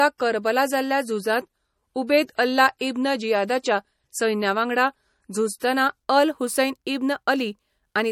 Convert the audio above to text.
Karbala जाल्ल्या झुजांत Ubaid Allah ibn जियादाच्या सैन्यावांगडा झुजतना अल हुसैन इब्न अली आनी